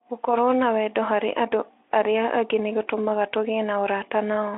Gũkorũo na wendo harĩ andũ arĩa angĩ nĩ gũtũmaga tũgĩe na ũrata nao.